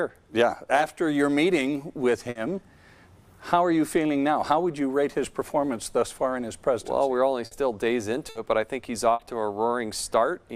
Yeah. After your meeting with him, how are you feeling now? How would you rate his performance thus far in his presidency? Well, we're only still days into it, but I think he's off to a roaring start.